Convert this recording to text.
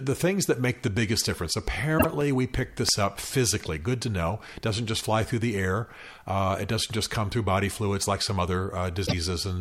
the things that make the biggest difference. Apparently, we picked this up physically. Good to know. It doesn't just fly through the air, uh, it doesn't just come through body fluids like some other uh, diseases and